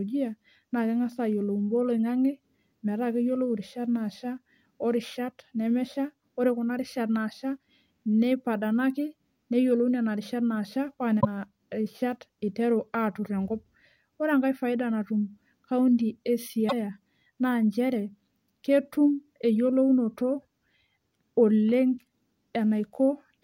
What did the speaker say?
naa kengas ayiolou imbaa oloingange metaa peyiolou irishat nasha , orishat nemesha, ore kuna rishat nasha neipadanaki, neyiolou nena riashat nasha paa nena rishat iteru atur enkop. Ore enkae faida natum county esiaya naa nchere ketum eyiolounoto oleng enaiko